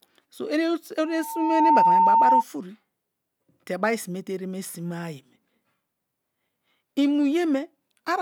eresime ane baka me bo a bari ofori tte bari sime te ereme sima-a ye i mu ye me a